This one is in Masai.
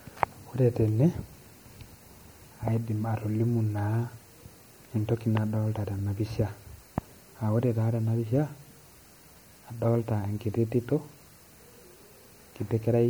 Ore tene aidim atolimu na entoki nadolita tenapisha a ore ta tenapisha adolta enkiti tito enkiti kerai